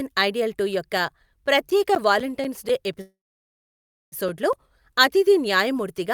Idol two యొక్క ప్రత్యేక Valentine's Day ఎపిసోడ్లో అతిథి న్యాయమూర్తిగా